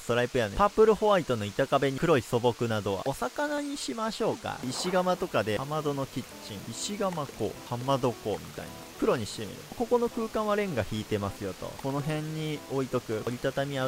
ストライプやね。パープルホワイトの板壁に黒い素朴などは、お魚にしましょうか。石窯とかで、かまどのキッチン。石窯こう、かまどこう、みたいな。黒にしてみる。ここの空間はレンガ引いてますよと。この辺に置いとく。折りたたみア